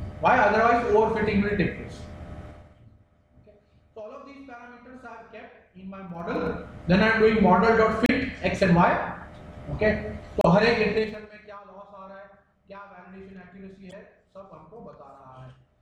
why otherwise overfitting will take place okay so all of these parameters are kept in my model then I am doing model dot fit X and Y okay तो हर एक iteration में क्या loss आ रहा है क्या validation accuracy है सब हमको बता रहा है